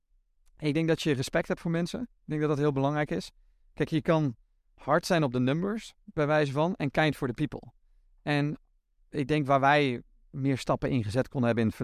Ik denk dat je respect hebt voor mensen. Ik denk dat dat heel belangrijk is. Kijk, je kan hard zijn op de numbers, bij wijze van, en kind voor de people. En ik denk waar wij meer stappen in gezet konden hebben in het